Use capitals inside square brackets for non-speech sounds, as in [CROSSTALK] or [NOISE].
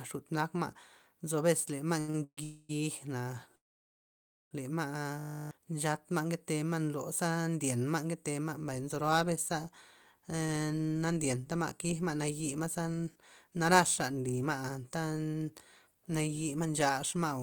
naxut nak ma' nzo bes le ma' ngij na' le ma' nchat ma' nke tema' nlo za ndyen ma' nketema' mbay nzo ro'a beza [HESITATION] ammm- na ndyenta ma' kig ma' nayi ma'za naraxa nli ma' ta nayi' ma' nxaxma'